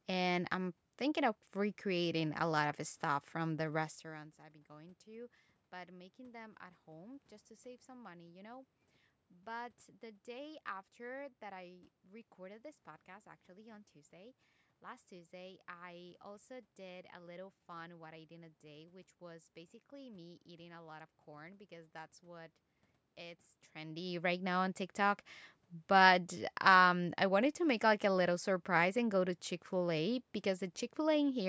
and i'm thinking of recreating a lot of stuff from the restaurants i've been going to but making them at home just to save some money you know but the day after that, I recorded this podcast actually on Tuesday, last Tuesday, I also did a little fun what I did in a day, which was basically me eating a lot of corn because that's what it's trendy right now on TikTok but um, I wanted to make like a little surprise and go to Chick fil A because the Chick fil A in here